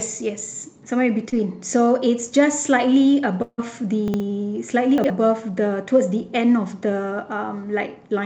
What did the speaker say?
yes some where between so its just slightly above the slightly above the towards the end of the uh like line